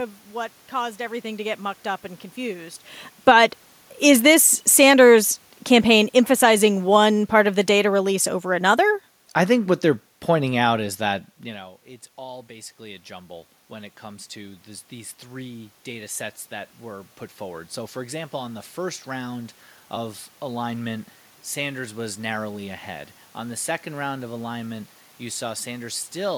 of what caused everything to get mucked up and confused. But is this Sanders campaign emphasizing one part of the data release over another? I think what they're pointing out is that, you know, it's all basically a jumble when it comes to this, these three data sets that were put forward. So, for example, on the first round of alignment, Sanders was narrowly ahead. On the second round of alignment, you saw Sanders still